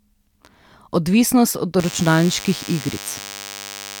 Odvisnost od računalniških igric.